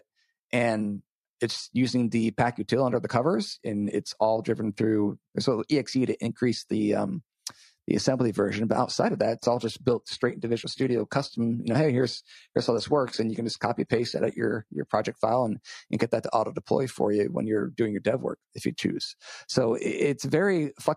And it's using the pack util under the covers and it's all driven through so exe to increase the um, the assembly version but outside of that it's all just built straight into visual studio custom you know hey here's here's how this works and you can just copy paste edit your your project file and and get that to auto deploy for you when you're doing your dev work if you choose so it's very